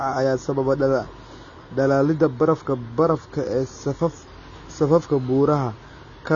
kaca ayaa sababa dhalaalidda barafka barafka ee safafka buuraha,